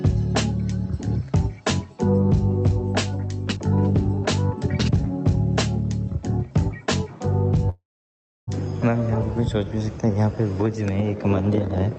ma'am यहाँ पर कुछ सोच भी सकते हैं यहाँ पे भुज में एक मंदिर है